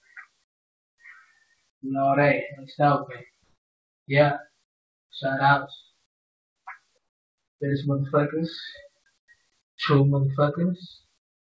let's está ok. Yeah, shout outs. There's motherfuckers, true motherfuckers,